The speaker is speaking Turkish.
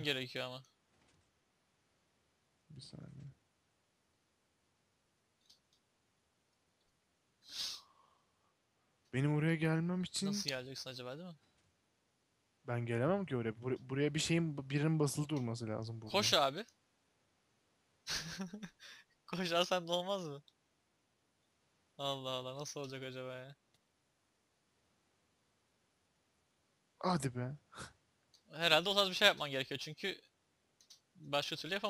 gerekiyor ama. Bir saniye. Benim oraya gelmem için Nasıl geleceksin acaba değil mi? Ben gelemem ki oraya. Bur- buraya bir şeyin birinin basılı durması lazım burada. Koş abi. Koşarsan da olmaz mı? Allah Allah nasıl olacak acaba ya? Hadi be. Herhalde o tarz bir şey yapman gerekiyor çünkü başka türlü